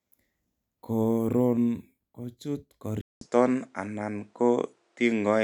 ko ron kochuton koriston anan go ting'oek